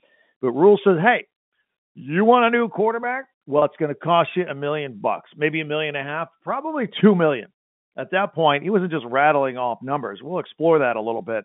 But Rhule says, hey, you want a new quarterback? Well, it's going to cost you a million bucks, maybe a million and a half, probably two million. At that point, he wasn't just rattling off numbers. We'll explore that a little bit.